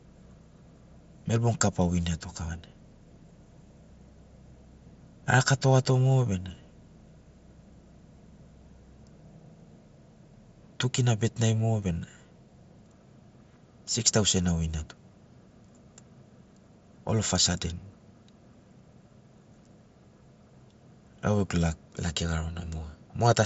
Melbon cap awiniato kavana araka togato mo bena tu kina bet nai mo bena six tausen awiniato ol of a saden au gegu laki garona moga tu